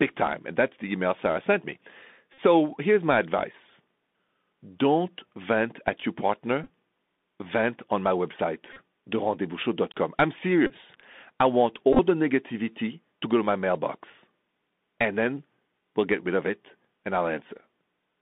big time. And that's the email Sarah sent me. So here's my advice don't vent at your partner, vent on my website, therendezvousshow.com. I'm serious. I want all the negativity to go to my mailbox. And then we'll get rid of it and I'll answer.